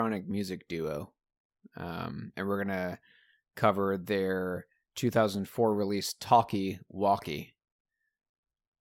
music duo, um, and we're gonna cover their 2004 release "Talkie Walkie."